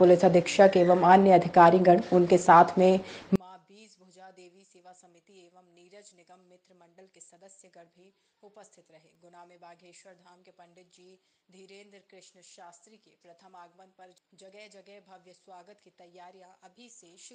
police अधीक्षक एवं अन्य अधिकारीगण उनके साथ में माँ बीज भुजा देवी सेवा समिति एवं नीरज निगम मित्र मंडल के सदस्यगण भी उपस्थित रहे गुना में बागेश्वर धाम के पंडित जी धीरेन्द्र कृष्ण शास्त्री के प्रथम आगमन पर जगह जगह भव्य स्वागत की तैयारियां अभी से